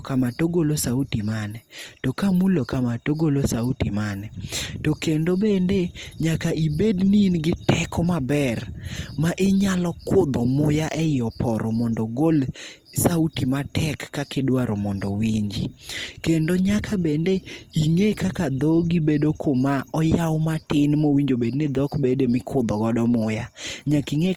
kama, to ogolo sauti mane. To kamulo kama to ogolo sauti mane. To kendo bende nyaka ibed ni in gi teko maber ma inyalo kudho muya ei oporo mondo igol sauti matek kaka idwaro mondo owinji. Kendo nyaka bende ing'e kaka dhogi bedo kuma oyaw matin mowinjo bed ni dhok bede mikudho godo muya. Nyaka ing'e